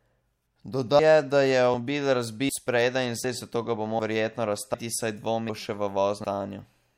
Dodal je, da je avtomobil razbit spredaj in zadaj, zato ga bo verjetno razstaviti, saj dvomi, bo še v voznem stanju.